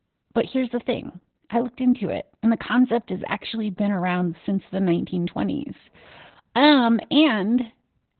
But here's the thing I looked into it, and the concept has actually been around since the 1920s. Um, and,